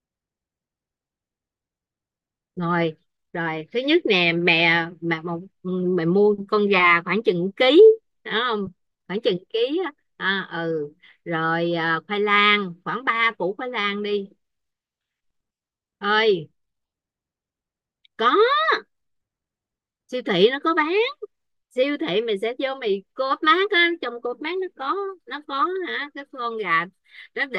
rồi rồi thứ nhất nè mẹ mẹ một ừ, mẹ mua con gà khoảng chừng ký đó không khoảng chừng ký á. à, ừ rồi à, khoai lang khoảng 3 củ khoai lang đi ơi có siêu thị nó có bán siêu thị mình sẽ vô mày co-op mart á trong co-op mart nó có nó có hả cái con gà nó